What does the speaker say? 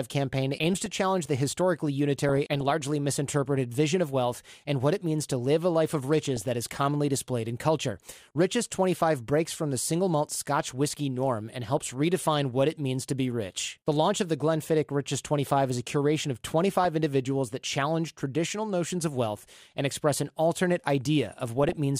campaign aims to challenge the historically unitary and largely misinterpreted vision of wealth and what it means to live a life of riches that is commonly displayed in culture. Riches 25 breaks from the single malt Scotch whiskey norm and helps redefine what it means to be rich. The launch of the Glenfiddich Riches 25 is a curation of 25 individuals that challenge traditional notions of wealth and express an alternate idea of what it means